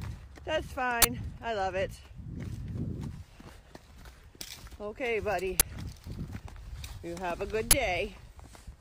That's fine. I love it. Okay, buddy. You have a good day.